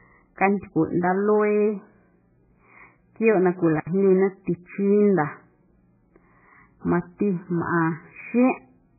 cantycweꞌ ndaaluee quiooꞌ na cwilajndyuna tichinda mati mꞌaaⁿ xiomꞌ